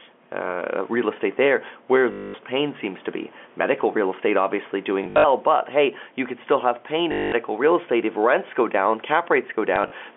uh, real estate there where the most pain seems to be. Medical real estate obviously doing well, but hey, you could still have pain medical real estate if rents go down, cap rates go down,